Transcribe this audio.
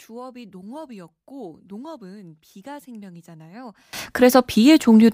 주업이 농업이었고 농업은 비가 생명이잖아요. 그래서 비의 종류도